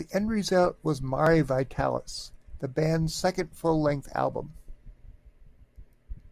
The end result was "Mare Vitalis", the band's second full-length album.